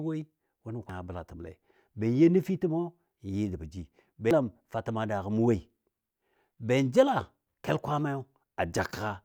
woi. Wʊni nya bəlatəmle, bn you nəfitəmɔ n yɨ təbɔ ji, be yəlam fatəm a daagɔ mʊ woi. Be jəla kel Kwaamayo a ja kəga